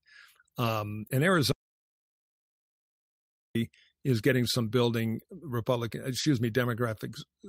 Um, and Arizona, is getting some building Republican, excuse me, demographic